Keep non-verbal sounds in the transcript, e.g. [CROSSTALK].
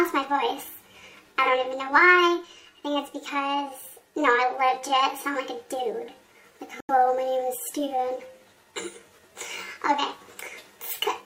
lost my voice. I don't even know why. I think it's because, you know, I legit sound like a dude. Like, hello, my name is Steven. [COUGHS] okay, let's cut